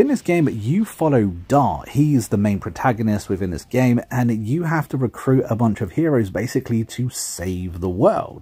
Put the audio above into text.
this game, you follow Dart. He's the main protagonist within this game and you have to recruit a bunch of heroes basically to save the world.